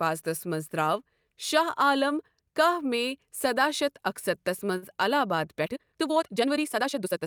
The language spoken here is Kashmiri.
حفاضتس منز در٘او شاہ آلَم کَہہ میی سداہ شتھ اکہِ ستتھس منٛز الہ آباد پٮ۪ٹھٕ تہٕ ووت جنؤری سداہ شتھ دُستتھس